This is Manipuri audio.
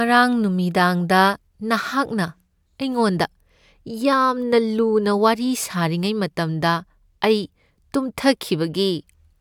ꯉꯔꯥꯡ ꯅꯨꯃꯤꯗꯥꯡꯗ ꯅꯍꯥꯛꯅ ꯑꯩꯉꯣꯟꯗ ꯌꯥꯝꯅ ꯂꯨꯅ ꯋꯥꯔꯤ ꯁꯥꯔꯤꯉꯩ ꯃꯇꯝꯗ ꯑꯩ ꯇꯨꯝꯊꯈꯤꯕꯒꯤ